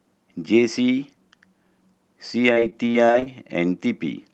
J C C I T I and T P